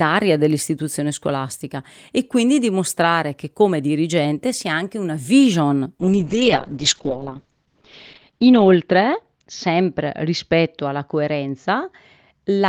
unitaria dell'istituzione scolastica e quindi dimostrare che come dirigente si ha anche una vision, un'idea di scuola. Inoltre, sempre rispetto alla coerenza, la